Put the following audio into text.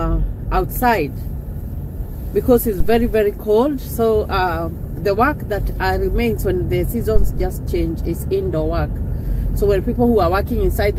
uh, outside because it's very very cold so uh, the work that uh, remains when the seasons just change is indoor work so when people who are working inside the